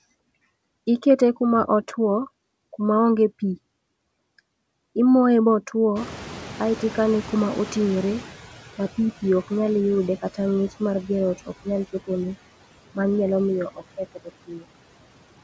Ikete kuma otwo, kuma onge pi. Imoye motwo, aeto ikane kuma oting'ore ma pi pi oknyal yude kata ng'ich mar dier ot oknyal chopo ne manyalo miyo okethre piyo.